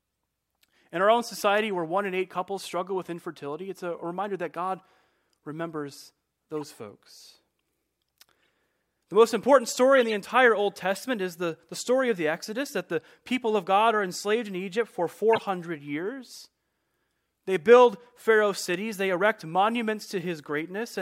In our own society, where one in eight couples struggle with infertility, it's a reminder that God remembers those folks. The most important story in the entire Old Testament is the, the story of the Exodus that the people of God are enslaved in Egypt for 400 years. They build Pharaoh's cities, they erect monuments to his greatness,